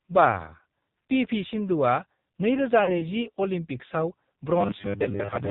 बाह! पि.भि. सिन्धुआ 2020 अलिम्पिक्सआव ब्र'न्ज मेडेल देरहादोंमोन!